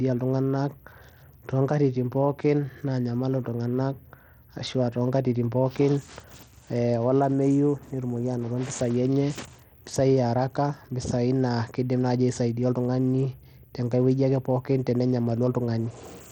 iltung'anak tonkatitin pookin nanyamal iltung'anak ashua tonkatitin pookin eh, olameyu netumoki anoto mpisai enye impisai earaka impisai naa kidim naaji aisaidia oltung'ani tenkae wueji ake pookin tenenyamalu oltung'ani.